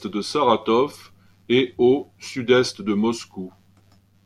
de Saratov et à au sud-est de Moscou.